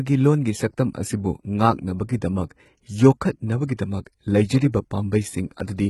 ꯂꯣꯟꯒꯤ ꯁꯛꯇꯝ ꯑꯁꯤꯕꯨ ꯉꯥꯛꯅꯕꯒꯤꯗꯃꯛ ꯌꯣꯈꯠꯅꯕꯒꯤꯗꯃꯛ ꯂꯩꯖꯔꯤꯕ ꯄꯥꯝꯕꯩꯁꯤꯡ ꯑꯗꯨꯗꯤ